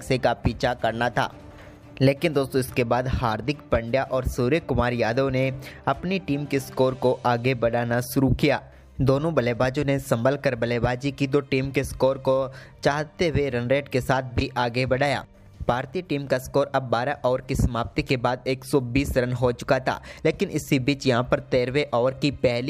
लक्ष्य का पीछा करना था लेकिन दोस्तों इसके बाद हार्दिक पंड्या और सूर्य कुमार यादव ने अपनी टीम के स्कोर को आगे बढ़ाना शुरू किया दोनों बल्लेबाजों ने संभल कर बल्लेबाजी की तो टीम के स्कोर को चाहते हुए रन रेट के साथ भी आगे बढ़ाया भारतीय टीम का स्कोर अब 12 ओवर की समाप्ति के बाद 120 रन हो चुका था लेकिन इसी बीच यहाँ पर तेरहवें ओवर की पहली